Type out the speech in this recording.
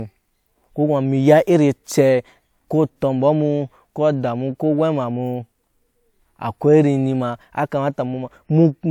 ko kuwa emi ya iri ocɛ ko tɔmbɔ mu ko ada mu ko owe ema mu a ko ada mu ko owɛ aema mu a ko iri ni ma a kamata emu ma